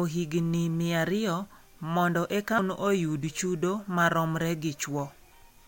higini 200 mondo eka mon oyud chudo maromre gi chwo